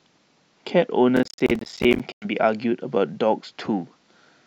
cat owners say the same can be argued about dogs too